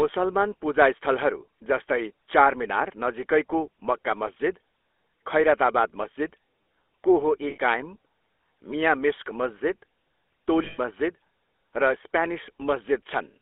मुसलमान पूजा स्थलहरू, जस्तै, चारमिनार नजिकैको मक्का मस्जिद, खैरताबाद मस्जिद, कोह ए काइम, मियाँ मिस्क मस्जिद, तोली मस्जिद र स्प्यानिस मस्जिद छन्।